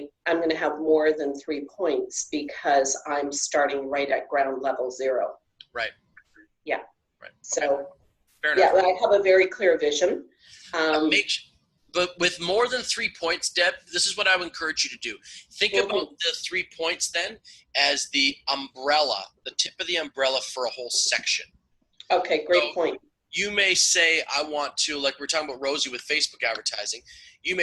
I'm going to have more than three points because I'm starting right at ground level zero. Right. Yeah. Right. So, yeah, I have a very clear vision. Um, uh, make, but with more than three points, Deb, this is what I would encourage you to do. Think mm-hmm. about the three points then as the umbrella, the tip of the umbrella for a whole section. Okay, great so, point you may say i want to like we're talking about rosie with facebook advertising you may